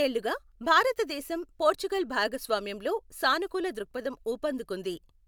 కొన్నేళ్లుగా భారతదేశం పోర్చుగల్ భాగస్వామ్యంలో సానుకూల దృక్ఫధం ఊపందుకుంది.